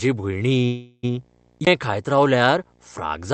भयणी, खायत रावल्यार फ्राक